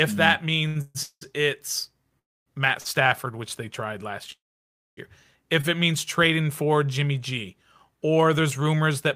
If mm-hmm. that means it's Matt Stafford, which they tried last year, if it means trading for Jimmy G, or there's rumors that